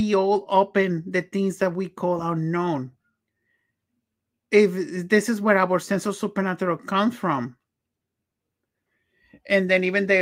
all open the things that we call unknown. If this is where our sense of supernatural comes from. And then even the,